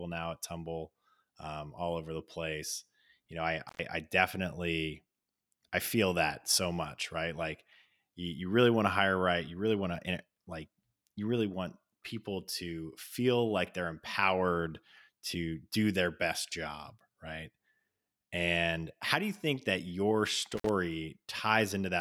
now at Tumble, um, all over the place. You know, I, I, I definitely, I feel that so much, right? Like you, you really want to hire right. You really want to like, you really want people to feel like they're empowered to do their best job, right? And how do you think that your story ties into